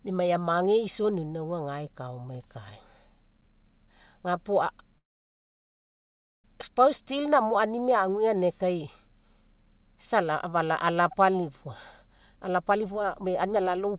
emai amage isonioni ga eka oma ekai ga puo ga puo pau still namo aunimai agu ganinagai kai isa alapalifua, alapalifua gome aunimai alalou